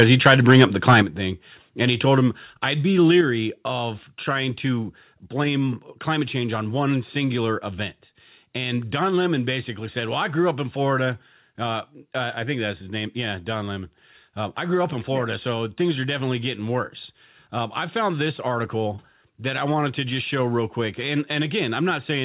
he tried to bring up the climate thing, and he told him, I'd be leery of trying to blame climate change on one singular event. And Don Lemon basically said, Well, I grew up in Florida. Uh, I think that's his name. Yeah, Don Lemon. Um, I grew up in Florida, so things are definitely getting worse. Um, I found this article that I wanted to just show real quick. And and again, I'm not saying.